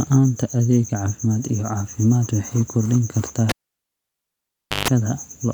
La'aanta adeeg caafimaad iyo caafimaad waxay kordhin kartaa dhimashada